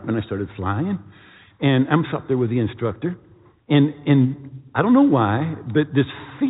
and I started flying. And I'm up there with the instructor. And, and I don't know why, but this